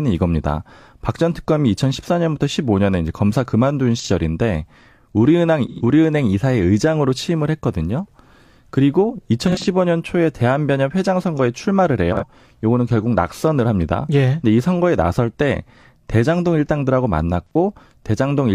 이겁니다. 박전 특검이 2014년부터 15년에 이제 검사 그만둔 시절인데 우리은행 우리은행 이사의 의장으로 취임을 했거든요. 그리고 2015년 초에 대한변협 회장 선거에 출마를 해요. 요거는 결국 낙선을 합니다. 예. 근데 이 선거에 나설 때 대장동 일당들하고 만났고 대장동